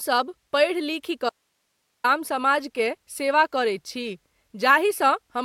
हमसब पढ़ि लिखि कऽ गाम समाज के सेवा करैत छी जाहिसँ